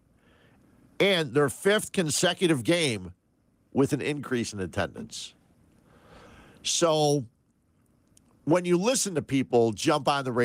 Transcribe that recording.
and their fifth consecutive game with an increase in attendance. So when you listen to people jump on the